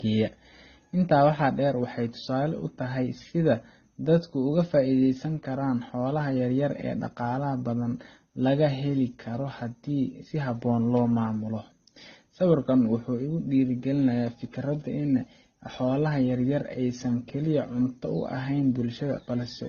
geeyo. Intaa waxa dheer, waxaa tusale utahay sidha datka ugu faideysasni karaan xolaha yar yaar, oo dhaqalaha badan laga helo karo, hadee si haboon lo mamulo. Sawirkan wuxuu igu dhira galinaya fikirad in xolaha yaar yaar aysaan kaliya cunta u ahayn bulshadha, balsee